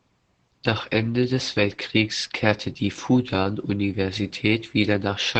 Nach Ende des Weltkriegs kehrte die Fudan-Universität wieder nach